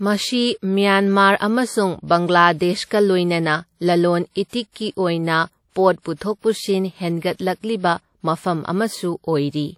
ꯃꯁꯤ ꯃ꯭ꯌꯥꯟꯃꯥꯔ ꯑꯃꯁꯨꯡ ꯕꯪꯒ꯭ꯂꯥꯗꯦꯁꯀ ꯂꯣꯏꯅꯅ ꯂꯂꯣꯟ ꯏꯇꯤꯛꯀꯤ ꯑꯣꯏꯅ ꯄꯣꯠ ꯄꯨꯊꯣꯛ ꯄꯨꯁꯤꯟ ꯍꯦꯟꯒꯠꯂꯛꯂꯤꯕ ꯃꯐꯝ ꯑꯃꯁꯨ ꯑꯣꯏꯔꯤ꯫